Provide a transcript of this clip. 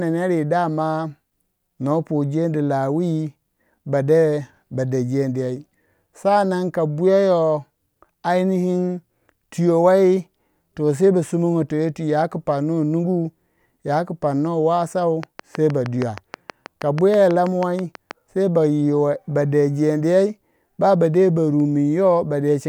neru dama now pu jendi lawi ba de bade bade jendi sa'an nan ka yey buya yoh ainihi yoh wei toyo ba sumongo toyoy noi parni nungu yaku panor wasau ba duya ka buya yoh Lammuwei boy yiwe dendiyek ba ba de ba rumin yoh bade